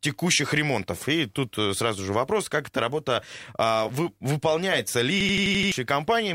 текущих ремонтов. И тут э, сразу же вопрос, как эта работа а, вы, выполняется ли компаниями